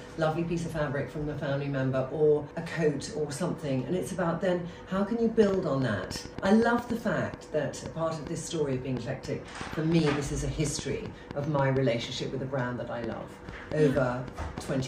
lovely piece of fabric from a family member or a coat or something. And it's about then how can you build on that? I love the fact that a part of this story of being eclectic, for me, this is a history of my relationship with a brand that I love over